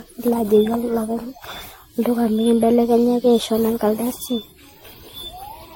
nilo ajoki olopeny olduka mekimbelekenyaki aisho nenkaldasi